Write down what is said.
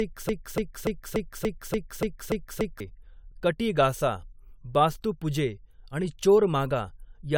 कटी गासा, बास्तु पुजे आणि चोर मागा